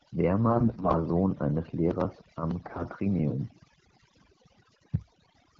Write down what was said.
Wehrmann war Sohn eines Lehrers am Katharineum.